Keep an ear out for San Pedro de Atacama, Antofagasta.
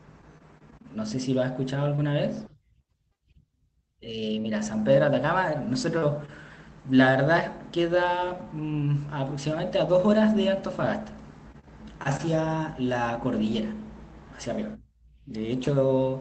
No sé si lo has escuchado alguna vez. Eh, mira, San Pedro de Atacama, nosotros, la verdad, queda mm, aproximadamente a dos horas de Antofagasta hacia la cordillera, hacia arriba. De hecho,